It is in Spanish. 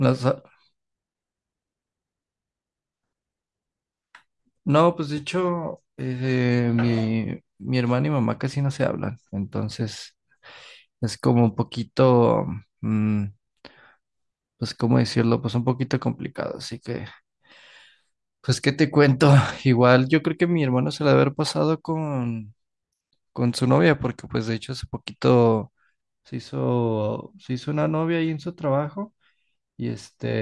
las- a-". no, pues de hecho, eh, mi, mi hermana y mamá casi no se hablan, entonces es como un poquito, mm, pues cómo decirlo, pues un poquito complicado, así que, pues qué te cuento, igual yo creo que mi hermano se la debe haber pasado con... con su novia, porque pues de hecho hace poquito se hizo, se hizo una novia ahí en su trabajo y este,